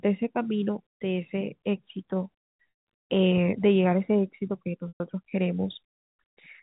ese camino de ese éxito, eh, de llegar a ese éxito que nosotros queremos,